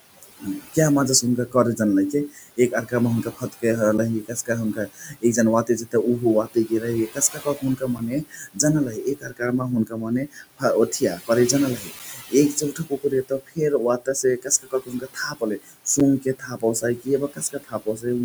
क्यमजसे हुनुका करे जनलही के एक आर्क म हुनुका क फद्कके हलही कस्कएक्जना ओते जतै उहो वाते गेलही । कस्क कके हुनुका मने जनलही । एक आर्क म मने हुनुका ओथी कर जनलही । एउत कुकुर एतौ फेरी वटासे कस्क कहाँके हुनुका थाहा पौले सुङ केथ पौसैकी । अबा कस्क था पौसै